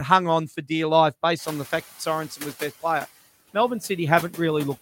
hung on for dear life based on the fact that Sorensen was best player, Melbourne City haven't really looked